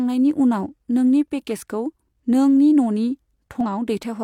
होखांनायनि उनाव, नोंनि पेकेजखौ नोंनि न'नि थङाव दैथायहरनाय